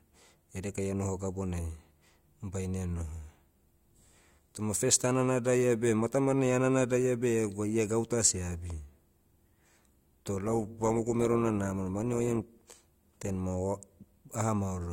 edekai enoho gabunai, baine noho. Toma first ah nanadaia beh matamanai ah nanadaia beh egwa ia gauta seabi. Toh lau bamogu merona naha maoroa mani oiem, turn ma oa- aha maoroa